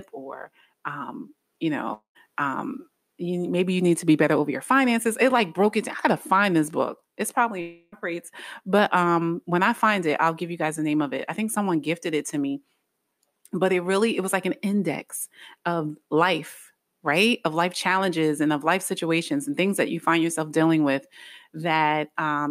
or um, you know, um, you, maybe you need to be better over your finances. It like broke it down. I gotta find this book. It's probably crates, but um, when I find it, I'll give you guys the name of it. I think someone gifted it to me, but it really it was like an index of life right of life challenges and of life situations and things that you find yourself dealing with that um,